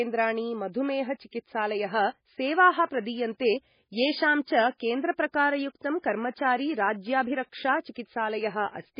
केन्द्राणि मधुमेह चिकित्सालयः सेवाः प्रदीयन्ते, येषां च केन्द्रप्रकारयुक्तं कर्मचारी राज्याभिरक्षा चिकित्सालयः अस्ति,